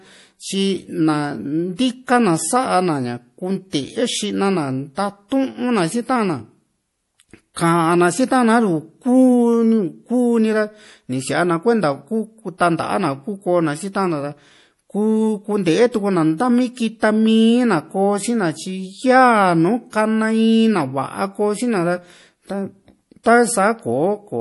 tyi na ntika na sa´na ña kuunte xina na ntatuu´n na si ta´an na ka´an na si ta´an na a´ru kuu kuu ni´ra ni siana kuenta ña ni kuu tantaa na n kuu kò´o na sii ta´an na ra kuu kuntee tuuna ntami kita mii na koosina tyi yaa in nuu ka´na in na va´a koosi na ra ta ta´sa kò´o